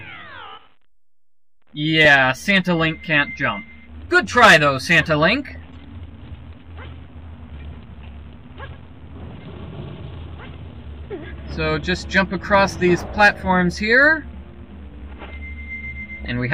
Yeah, Santa Link can't jump. Good try though, Santa Link. So just jump across these platforms here. And we